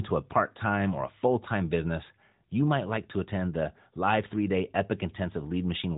into a part-time or a full-time business, you might like to attend the live three-day epic intensive lead machine